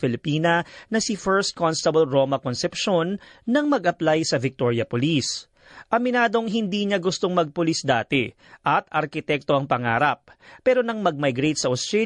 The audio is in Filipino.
Filipina na si First Constable Roma Concepcion nang mag-apply sa Victoria Police. Aminadong hindi niya gustong magpulis dati at arkitekto ang pangarap pero nang mag-migrate sa Australia